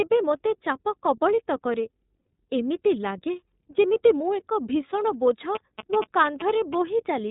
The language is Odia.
ଯେବେ ମୋତେ ଚାପ କବଳିତ କରେ, ଏମିତି ଲାଗେ ଯେମିତି ମୁଁ ଏକ ଭୀଷଣ ବୋଝ ମୋ କାନ୍ଧରେ ବୋହି